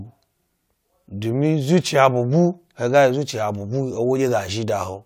m, umi zuciya bubu, he ga yi zuciya bu bayi, ewodye ga